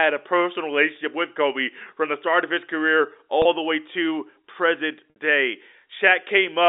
had a personal relationship with Kobe from the start of his career all the way to present day. Shaq came